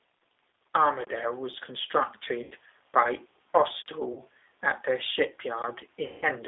"Armidale" was constructed by Austal at their shipyard in